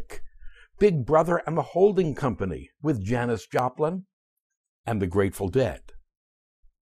Big Brother and the Holding Company with Janis Joplin, and The Grateful Dead.